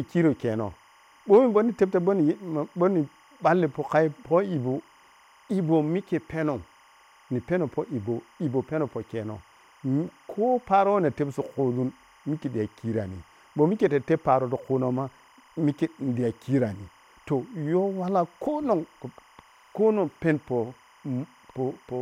khiro keno ɓomi ɓou ni teb ba boni yei ma ɓouni ɓolli poh kha poh igbo, igbo mikke pɛnou ni pɛnou poh igbo, igbo pɛnou poh keno niko-o-o paro woh na teb tsun ku zun mikke diya khirani bou mikke tatel paro ti khuno ma mikke ƌiya khirani bou mikke tatel paro ti khuno ma mikke diya khira ni toh yowala konong konongi ni poh-poh-poh-poh